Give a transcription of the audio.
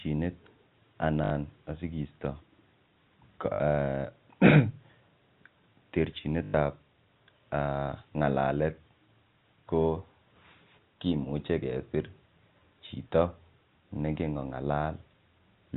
terchinet anan asikisto terchinet ap ngalalet ko kimuchei kesir chito neingen kongalal